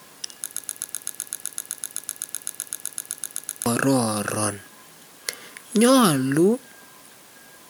chekororon nyalu